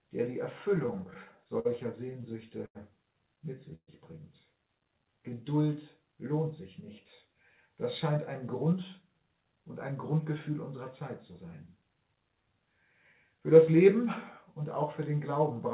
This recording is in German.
der die Erfüllung solcher Sehnsüchte mit sich bringt. Geduld lohnt sich nicht. Das scheint ein Grund und ein Grundgefühl unserer Zeit zu sein. Für das Leben und auch für den Glauben